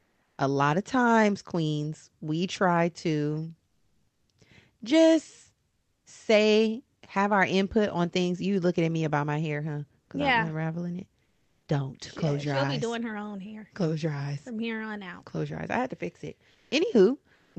a lot of times, queens, we try to just say, have our input on things. You looking at me about my hair, huh? Because yeah. I'm unraveling it. Don't close your she'll eyes. She'll be doing her own hair. Close your eyes from here on out. Close your eyes. I had to fix it. Anywho,